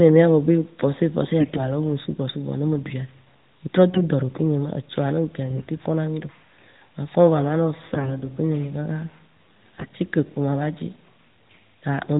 nenea ye me be forcé forcé adɔa le wum sugbɔ sugbɔ ne me ɖuia, metrɔ do dɔ ɖokui nye, tsɔa ne nukea nye ŋtem tɔna nyui ɖe o. Ma fɔ̃ voa ma nɔ sra le ɖokuinye me kaka, atike kpo mava dzi. Ah me